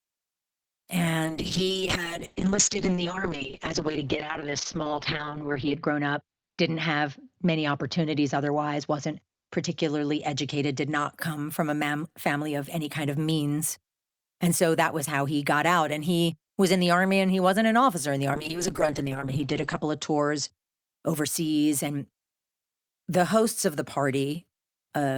And he had enlisted in the army as a way to get out of this small town where he had grown up, didn't have many opportunities otherwise, wasn't particularly educated, did not come from a mam- family of any kind of means. And so that was how he got out. And he was in the army and he wasn't an officer in the army. He was a grunt in the army. He did a couple of tours overseas. And the hosts of the party, a